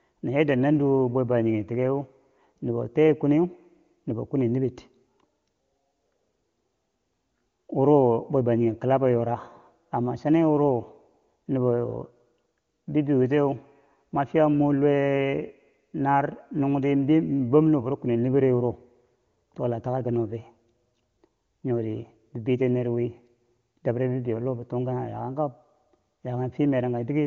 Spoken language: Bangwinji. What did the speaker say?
na yanda nanduwo bwebangjinghe tokeu, nubo tee kweneu nubo kwini niber wuro bwebangjinghe kilabo yora amma chane wuro nubo bo boutiye mwa fiya mor luwe e- e- naar, nung di bom nubo buro kwini nibere wuro tola takeu ki no fe? nyori bi biti nerwi bi dobre bibeyo lo bi tungken a yaken kab yaken fiye merangka diker